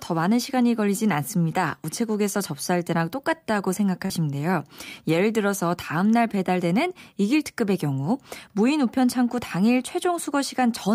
더 많은 시간이 걸리진 않습니다. 우체국에서 접수할 때랑 똑같다고 생각하시면 돼요. 예를 들어서 다음 날 배달되는 이길 특급의 경우 무인 우편 창구 당일 최종 수거 시간 전에